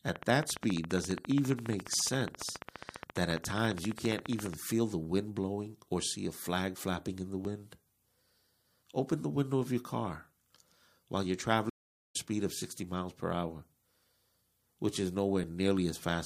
At that speed, does it even make sense that at times you can't even feel the wind blowing or see a flag flapping in the wind? Open the window of your car while you're traveling speed of 60 miles per hour, which is nowhere nearly as fast